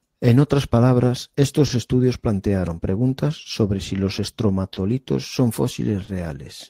En otras palabras, estos estudios plantearon preguntas sobre si los estromatolitos son fósiles reales.